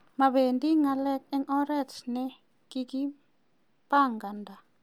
mapendi ngalek eng oret ne kikipanganda